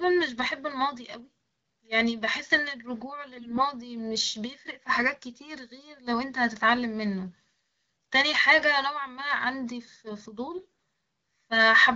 مش بحب الماضي اوي يعني بحس ان الرجوع للماضي مش بيفرق في حاجات كتيرغير لو انت هتتعلم منه تاني حاجة نوعا ما عندي ف-فضول فحابه